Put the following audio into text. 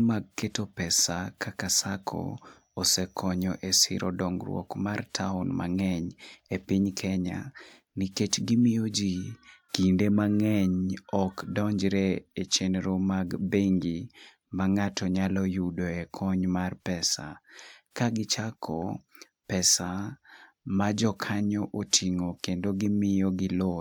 mag keto pesa kaka sacco osekonyo e siro dongruok mar taon mangeny e piny kenya nikech gimiyo ji kinde mang'eny ok donjre e chenro mag bengi, ma ng'ato nyalo yudo e kony mar pesa[c]. Ka gichako ,pesa ma jokanyo oting'o kendo gimiyo gi loan